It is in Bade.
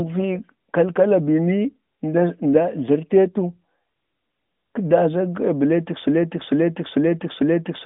fii kalkala biini nda, nda a jlərtee tu, kə da'a za ya bleetəg